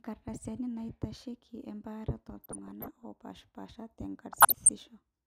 inkardasini naaitasheiki embaare tooltung'anak oopaashipaasha te karsisisho